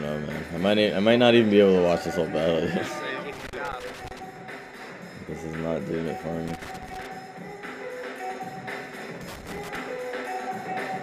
know, man. I might I might not even be able to watch this whole battle. this is not doing it for me.